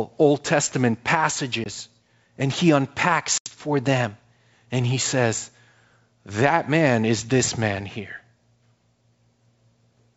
Old Testament passages and he unpacks for them and he says, That man is this man here.